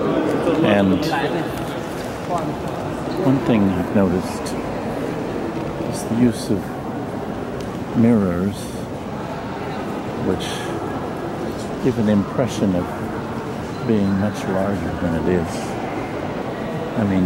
And one thing I've noticed is the use of mirrors, which give an impression of being much larger than it is. I mean,